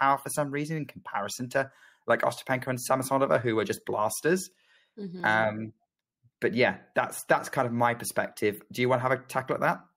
power for some reason in comparison to like Ostapenko and Samsonova, who are just blasters. Mm -hmm. um, but yeah, that's that's kind of my perspective. Do you want to have a tackle at that?